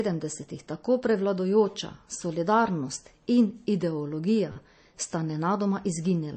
sedemdesetih tako prevladujoča, solidarnost in ideologija, sta nenadoma izginila.